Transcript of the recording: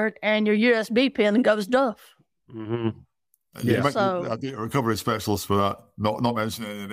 and your USB pin goes duff. Mm-hmm. Uh, yeah, yeah. So, a recovery specialist for that. Not not mentioning any